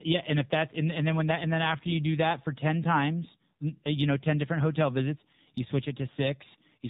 yeah, and if that's and, and then when that and then after you do that for 10 times, uh, you know, 10 different hotel visits, you switch it to 6, you